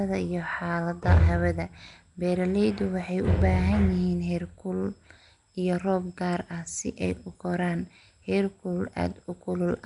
iyo xalada hawada. Beraleydu waxay u bahan yihin xeer kulul iyo rob gaar ah si ay u koraan , herku aad u kulul